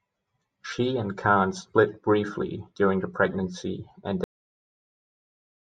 She and Khan split briefly during the pregnancy and